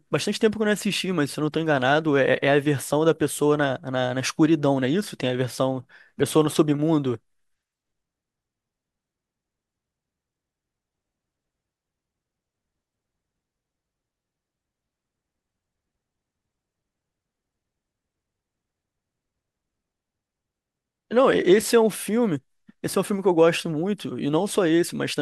bastante tempo que eu não assisti, mas se eu não estou enganado, é, é a versão da pessoa na, na, na escuridão, não é isso? Tem a versão pessoa no submundo. Não, e- esse é um filme, esse é um filme que eu gosto muito, e não só esse, mas